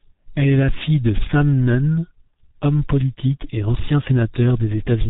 Elle est la fille de Sam Nunn, homme politique et ancien sénateur des États-Unis.